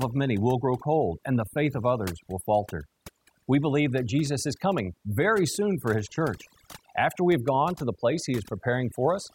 of many will grow cold, and the faith of others will falter. We believe that Jesus is coming very soon for His church. After we've gone to the place He is preparing for us,